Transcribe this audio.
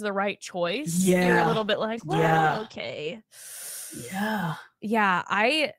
the right choice, yeah. you're a little bit like, well, yeah. okay. Yeah. Yeah. I